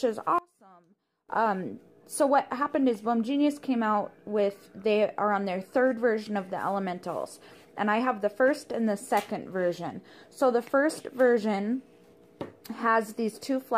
is awesome. Um, so what happened is Bum Genius came out with, they are on their third version of the Elementals and I have the first and the second version. So the first version has these two